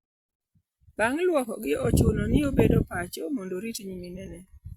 Bang' lwokogi, ochuno ni obed pacho mondo orit nyiminene.